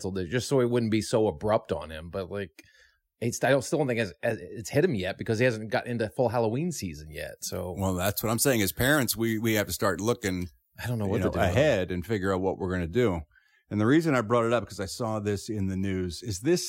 just so it wouldn't be so abrupt on him. But like, it's I don't still don't think it's, it's hit him yet because he hasn't got into full Halloween season yet. So, well, that's what I'm saying. As parents, we we have to start looking. I don't know what know, to do ahead and figure out what we're going to do. And the reason I brought it up because I saw this in the news. Is this